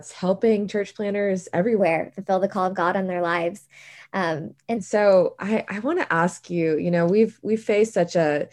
helping church planters everywhere fulfill the call of god on their lives um, and so i, I want to ask you you know we've we've faced such a